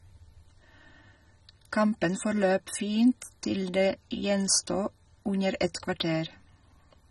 Kampen forløp fint til det gjensto under et kvarter.